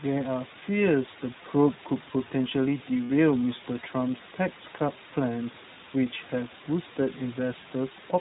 there are fears the probe could potentially derail Mister Trump's tax cut plans which have boosted investors